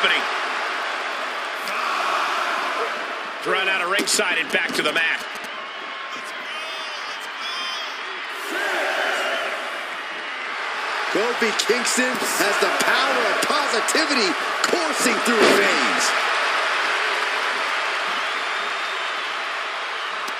opening. Run out of ringside and back to the mat. Kofi Kingston has the power of positivity coursing through his veins.